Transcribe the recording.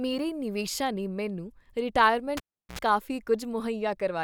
ਮੇਰੇ ਨਿਵੇਸ਼ਾਂ ਨੇ ਮੈਨੂੰ ਰਿਟਾਇਰਮੈਂਟ ਕਾਫ਼ੀ ਕੁੱਝ ਮੁਹੱਇਆ ਕਰਵਾਇਆ